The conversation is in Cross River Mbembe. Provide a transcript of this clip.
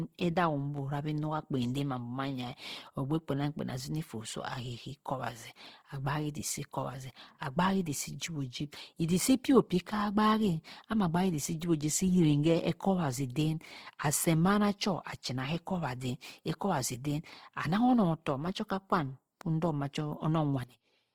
edamum bo nruwa akpien demam nwanya ogbe kpienang kpien azini folh sah ahe hi wazi agbaidik si kowa zi agbai iddik si jiwo jibe iddik si kpiwo kah gbahe amah agbahi iddik si jimo jib iddik si yinghe ekowazi den aseh mana cho achina he cowaden ecowaziden anangonong ottoh macha okar wam ndor mah onong wani